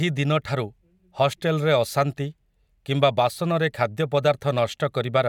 ଦିନଠାରୁ, ହଷ୍ଟେଲ୍‌ରେ ଅଶାନ୍ତି, କିମ୍ବା ବାସନରେ ଖାଦ୍ୟପଦାର୍ଥ ନଷ୍ଟ କରିବାର,